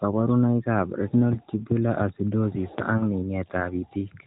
koborunoikab koimutietab Renal tubular acidosis ak ming'etab itik?